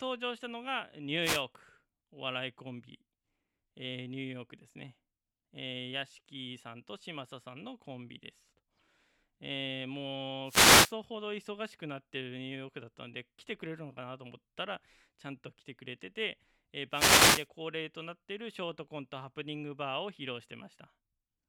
登場したのがニューヨークお笑いコンビ、えー、ニューヨークですね、えー、屋敷さんと嶋佐さんのコンビですえー、もうクソほど忙しくなってるニューヨークだったので来てくれるのかなと思ったらちゃんと来てくれてて、えー、番組で恒例となってるショートコントハプニングバーを披露してました